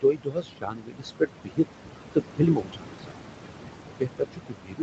دویہ دوہس شاندگنڈِس پیٹھ بِہِتھ تہٕ فلمہٕ وٗچھان آسان ؟ بہتر چھٗ توہۍ نیریو نیبر